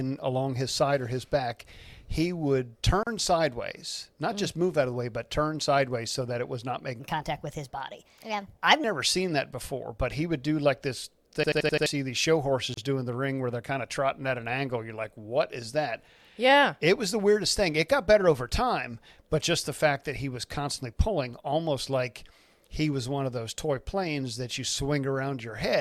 in along his side or his back, he would turn sideways, not mm. just move out of the way, but turn sideways so that it was not making contact with his body. Yeah. I've never seen that before, but he would do like this thing see these show horses do in the ring where they're kind of trotting at an angle. You're like, what is that? Yeah. It was the weirdest thing. It got better over time, but just the fact that he was constantly pulling, almost like – he was one of those toy planes that you swing around your head.